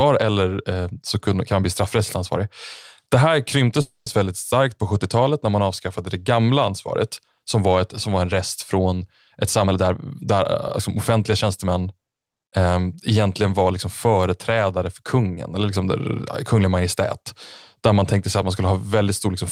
eller eh, så kan, kan bli straffrättsligt ansvarig. Det här krymptes väldigt starkt på 70-talet när man avskaffade det gamla ansvaret som var, ett, som var en rest från ett samhälle där, där liksom offentliga tjänstemän eh, egentligen var liksom företrädare för kungen, eller liksom där, eh, kungliga majestät. Där man tänkte sig att man skulle ha väldigt stor liksom